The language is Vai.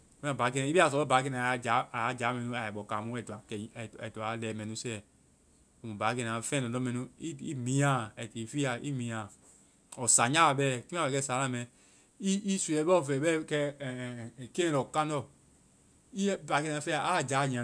Bɛmãa paake-. i fɔ sɔ lɔɔ páakenaa a jáa-a jáa mɛ nu aiya bɔ kamu wa ai to a pɛi a to a lɛ mɛ nu sɛ. Komu páakenaa, feŋ lɔŋdɔ mɛnu i minya a. Ai ti fiaɔ i minya a. ɔɔ saŋjaɔ bɛ. Kiimu a bɛ sáana mɛ, i suuɛ bɔ fɛ pɛ keŋlɔ-kandɔ, i bɛ páakena mɛ nu fɛa, aa jaa nyia